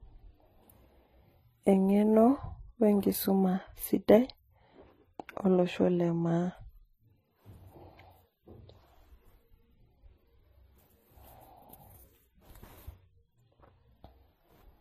eng'eno we nkisuma sidai, olosho le maa